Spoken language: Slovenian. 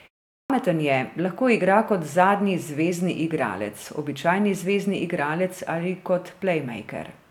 Pameten je, lahko igra kot zadnji zvezni igralec, običajni zvezni igralec ali kot plejmejker.